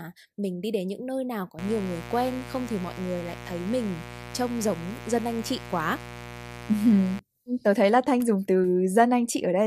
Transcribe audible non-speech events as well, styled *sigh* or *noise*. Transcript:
mình đi đến những nơi nào có nhiều người quen không thì mọi người lại thấy mình trông giống dân anh chị quá *laughs* tớ thấy là thanh dùng từ dân anh chị ở đây